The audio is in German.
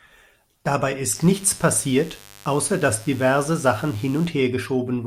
Dabei ist nichts passiert, außer dass diverse Sachen hin- und hergeschoben